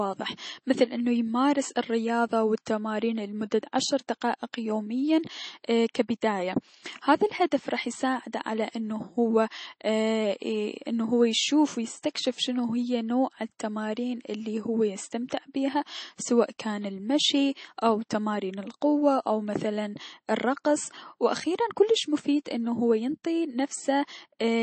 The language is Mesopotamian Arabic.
وواضح، مثل انو يمارس الرياضة و التمارين لمدة عشر دقائق يوميا، اي- كبداية، هذا الهدف راح يساعده على انه هو اي هو يشوف و يستكشف شون و شنو هي نوع التمارين الي هو يستمتع بيها، سواء كان المشي، تمارين القوة، او الرقص، و اخيرا كلش مهم انه هو ينطي نفسه